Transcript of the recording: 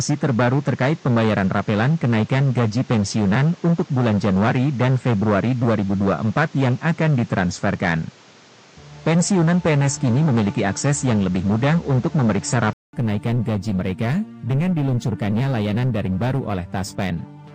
terbaru terkait pembayaran rapelan kenaikan gaji pensiunan untuk bulan Januari dan Februari 2024 yang akan ditransferkan. Pensiunan PNS kini memiliki akses yang lebih mudah untuk memeriksa rapel kenaikan gaji mereka, dengan diluncurkannya layanan daring baru oleh Taspen.